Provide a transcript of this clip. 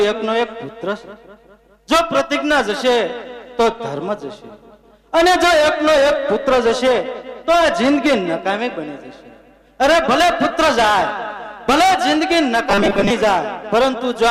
એકનો એક પુત્ર જો પ્રતિજ્ઞા જશે તો ધર્મ જશે અને જો એકનો એક પુત્ર જશે તો આ જિંદગી નકામી બની જશે અરે ભલે પુત્ર જાય ભલે જિંદગી નકામી બની જાય પરંતુ જો